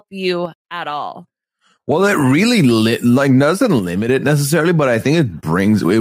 you at all? Well, it really li- like doesn't limit it necessarily, but I think it brings it